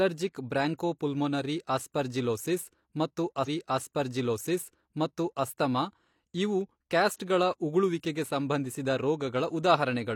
Allergic bronchopulmonary aspergillosis ಮತ್ತು asthma, ಇವು ಕ್ಯಾಸ್ಟ್ಗಳ ಉಗುಳುವಿಕೆಗೆ ಸಂಬಂಧಿಸಿದ ರೋಗಗಳ ಉದಾಹರಣೆಗಳು.